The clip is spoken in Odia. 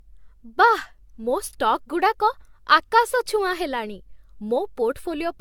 ବାଃ, ମୋ' ଷ୍ଟକ୍‌ଗୁଡ଼ାକ ଆକାଶଛୁଆଁ ହେଲାଣି! ମୋ ପୋର୍ଟଫୋଲିଓ